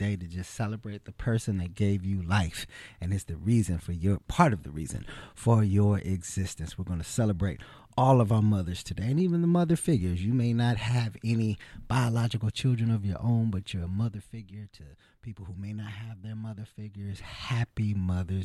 today to just celebrate the person that gave you life, and it's the reason for your part of the reason for your existence. We're going to celebrate all of our mothers today, and even the mother figures. You may not have any biological children of your own, but you're a mother figure to people who may not have their mother figures. Happy Mother's